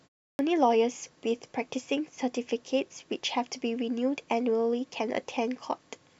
only lawyers with practising certificates which have to be renewed annually can attend court